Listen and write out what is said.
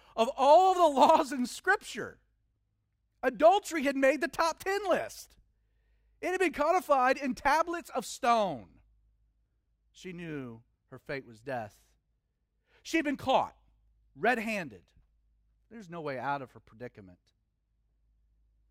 Of all the laws in Scripture, adultery had made the top 10 list. It had been codified in tablets of stone. She knew her fate was death. She had been caught red handed there's no way out of her predicament.